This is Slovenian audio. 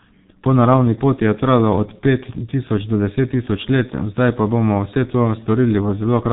Po naravni poti je trajalo od pet tisoč do deset tisoč let, zdaj pa bomo vse to storili v zelo